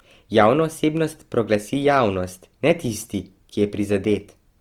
Javno osebnost proglasi javnost, ne tisti, ki je prizadet.